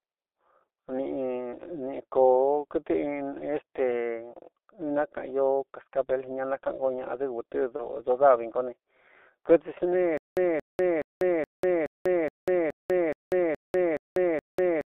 niꞌ nꞌ kōo kɨtɨ éxte inákaꞌan io kascabel ña nakáꞌan nko ñaꞌa dɨ́vɨ tɨ́ do dávi ngó ne kɨtɨ sá ne